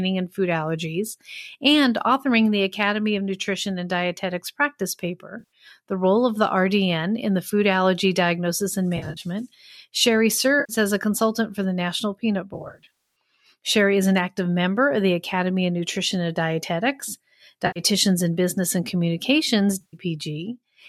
in Food Allergies and authoring the Academy of Nutrition and Dietetics Practice Paper, the role of the RDN in the food allergy diagnosis and management. Sherry serves as a consultant for the National Peanut Board. Sherry is an active member of the Academy of Nutrition and Dietetics, Dietitians in Business and Communications, DPG,